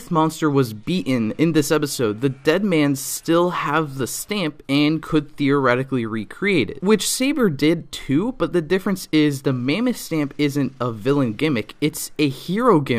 monster was beaten in this episode, the Deadmans still have the stamp and could theoretically recreate it. Which Saber did too, but the difference is the mammoth stamp isn't a villain gimmick, it's a hero